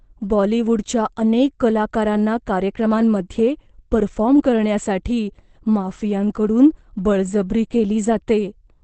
बॉलीवूडच्या अनेक कलाकारांना कार्यक्रमांमध्ये परफॉर्म करण्यासाठी माफियांकडून बळजबरी केली जाते.